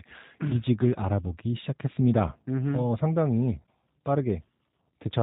이직을 알아보기 시작했습니다. 어, 상당히 빠르게